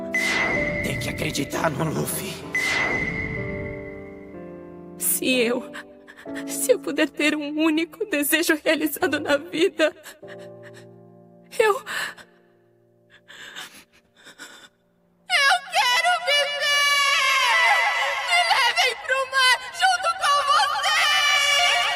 Tem que acreditar no Luffy. Se eu. Se eu puder ter um único desejo realizado na vida. Eu.